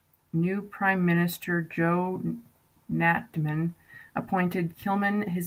New Prime Minister Joe Natuman appointed Kilman his